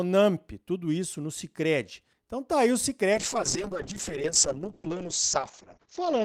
Pronamp, tudo isso no Sicredi. Então tá aí o Sicredi fazendo a diferença no plano safra. Falando